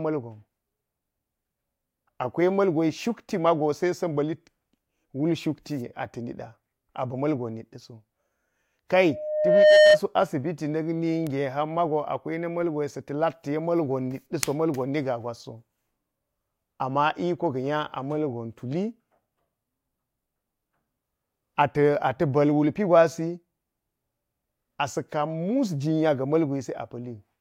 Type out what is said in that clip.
ma̱lgon akwai mulgwe shulati mago se sa̱ mballit wul shukti ata ma̱ɗa ilgon nat ɗaso” kai ta hwide “kaa su asibiti mago ka mbi ma̱lgon sa ta̱lak te ma̱lgon na̱t ɗaso-ma̱lgon ni gaa gwas so, ama iko ga̱ nya a ma̱lgon tuli ata̱ ba̱l wulpi gwasi a sa̱ kan mus jinyaga̱ ma̱l gwisi a pa̱li.